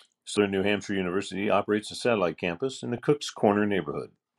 Southern New Hampshire University operates a satellite campus in the Cook's Corner neighborhood.